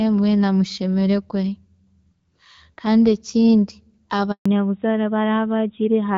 mweena mushemererwe kandi ekindi abanyabuzaare abagiire